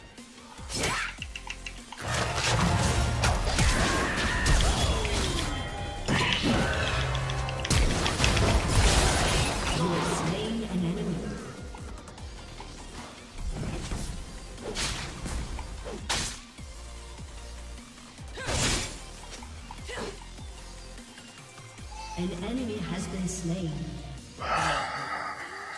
slain.